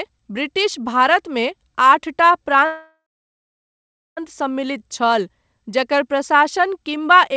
British भारतमे, आठटा प्रान्त सम्मलित छल, जकर प्रशासन किम्बा